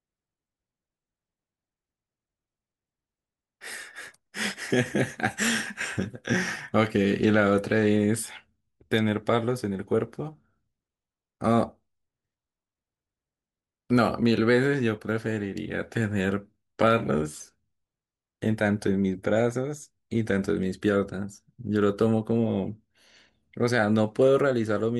Ok, y la otra es tener palos en el cuerpo. Oh, no, mil veces yo preferiría tener palos en tanto en mis brazos y tanto en mis piernas. Yo lo tomo como O sea, no puedo realizar lo